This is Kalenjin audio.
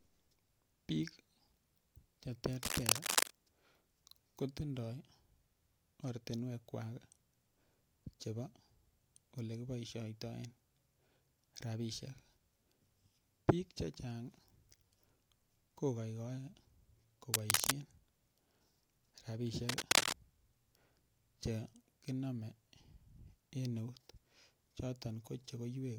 Biik cheterter kotindoi ortinwekwak chebo olekiboisiotoen rabisiek, biik chechang kogoigoe koboisien rabisiek cheginome en eut, choton ko che koiwek